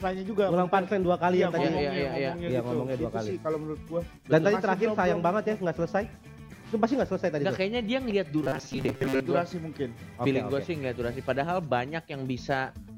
panselnya juga. Ngulang pansel dua kali ya, yang tadi. Iya, iya, iya, iya. Ngomongnya, iya, iya, dua kali. kalau menurut gue. Dan tadi terakhir sayang banget ya nggak selesai pasti nggak selesai tadi. Nggak, kayaknya dia ngelihat durasi deh. Dia ngelihat durasi mungkin. Feeling okay, gue okay. sih ngelihat durasi. Padahal banyak yang bisa